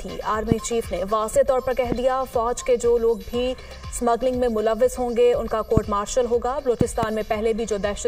थी army chief ने was तौर पर कह दिया फ़ौज के जो लोग भी स्मगलिंग में मुलविस होंगे उनका कोर्ट मार्शल होगा बलोचिस्तान में पहले भी जो दहशत